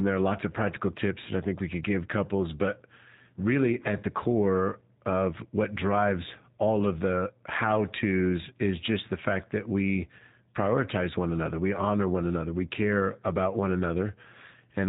there are lots of practical tips that I think we could give couples. But really, at the core of what drives all of the how tos is just the fact that we prioritize one another, we honor one another, we care about one another. And